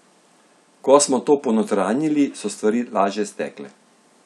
Ko smo to ponotranjili, so stvari lažje stekle.